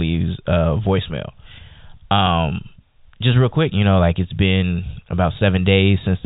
leaves uh, voicemail. Um, just real quick, you know, like it's been about seven days since